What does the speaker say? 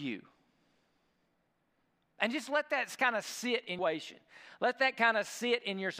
you? And just let that kind of sit in situation. Let that kind of sit in your